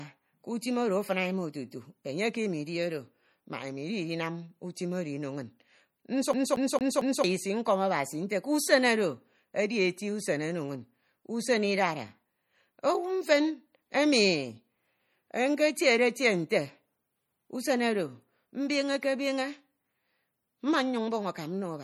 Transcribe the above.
ution oro afina min tutu. enye ke imo idi oro mbak mmo idia idinam utim ino inñ. Nsuk isi nkom Abasi nte ke usen oro edi usen ono inñ usen idara. Owu mfan emi nketiede tie nte usen oro. mbeñeke bañe mma nnyuñ nno